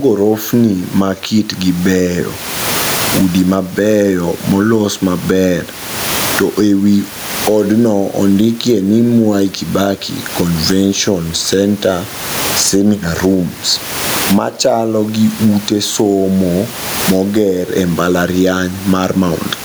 gorofni makitgi beyo, udi mabeyo molos maber. To e wi odno ondikie ni Mwai Kibaki Convention Centre Seminar Rooms machalo gi ute somo moger e mbala riany mar Mount